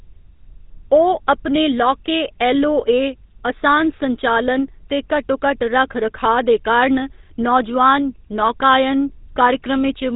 ओह्‌‌ अपने लौह्‌‌‌के ऐल्ल.ओ.ए., असान संचालन ते घट्टोघट्ट रक्ख रखाऽ दे कारण नौजोआन नौकायन कार्यक्रमें च